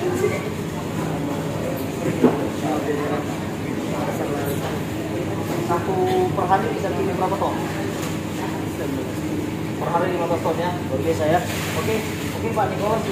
Satu per hari bisa bikin berapa ton? Per hari 15 ton ya, luar biasa ya. Oke, mungkin Pak Nikolas